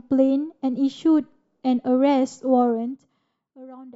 complaint and issued an arrest warrant around